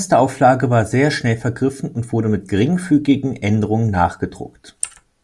Auflage war sehr schnell vergriffen und wurde mit geringfügigen Änderungen nachgedruckt.